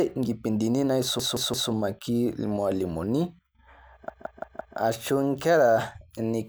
inkipindini naaisumaki irmalimuni ashu nkera